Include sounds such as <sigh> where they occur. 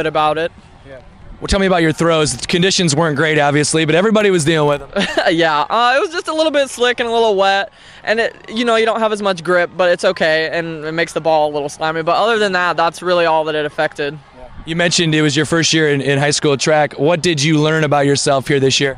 about it. Yeah. Well, tell me about your throws. The conditions weren't great, obviously, but everybody was dealing with them. <laughs> yeah, uh, it was just a little bit slick and a little wet, and it, you know you don't have as much grip, but it's okay, and it makes the ball a little slimy. But other than that, that's really all that it affected. Yeah. You mentioned it was your first year in, in high school track. What did you learn about yourself here this year?